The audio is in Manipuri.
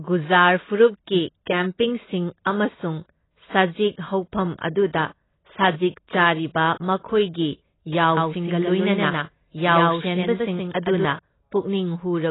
ꯒꯨꯖꯖꯔ ꯐꯨꯔꯨꯞꯀꯤ ꯀꯦꯝꯞꯁꯤꯡ ꯑꯃꯁꯨꯡ ꯁꯖꯤꯛ ꯍꯧꯐꯝ ꯑꯗꯨꯗ ꯁꯖꯤꯛ ꯆꯥꯔꯤꯕ ꯃꯈꯣꯏꯒꯤ ꯌꯥꯎꯁꯤꯡꯒ ꯂꯣꯏꯅꯅ ꯌꯥꯎꯁꯦꯟꯕꯁꯤꯡ ꯑꯗꯨꯅ ꯄꯨꯛꯅꯤꯡ